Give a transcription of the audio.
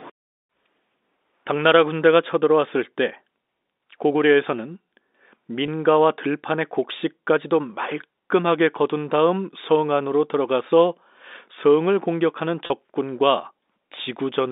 당나라 군대가 쳐들어왔을 때 고구려에서는 민가와 들판의 곡식까지도 말끔하게 거둔 다음 성 안으로 들어가서 성을 공격하는 적군과 지구전을